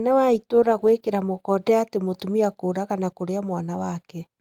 wa itũra gũĩkĩra mũkonde atĩ mũtumia kũraga na kũrĩa mwana wake